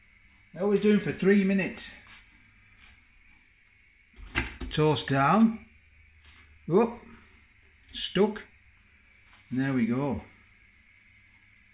I always do them for three minutes. Toss down. Oh, Stuck. there we go.